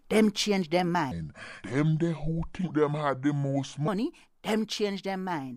them change their mind. Them they who think them had the most money, them change their mind.